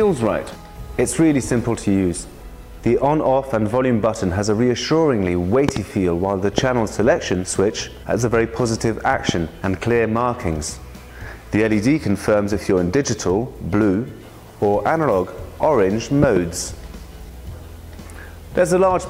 feels right. It's really simple to use. The on-off and volume button has a reassuringly weighty feel while the channel selection switch has a very positive action and clear markings. The LED confirms if you're in digital, blue, or analog, orange modes. There's a large